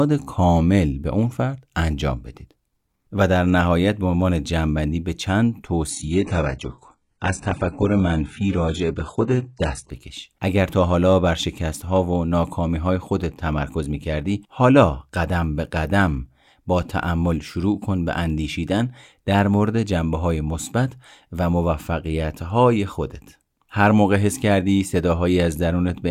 کامل به اون فرد انجام بدید و در نهایت به عنوان جنبندی به چند توصیه توجه کن از تفکر منفی راجع به خودت دست بکش اگر تا حالا بر شکست ها و ناکامی های خودت تمرکز می کردی حالا قدم به قدم با تأمل شروع کن به اندیشیدن در مورد جنبه های مثبت و موفقیت های خودت هر موقع حس کردی صداهایی از درونت به